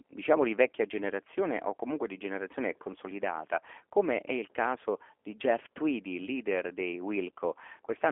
diciamo, di vecchia generazione o comunque di generazione consolidata, come è il caso di Jeff Tweedy, leader dei Wilco. Quest'anno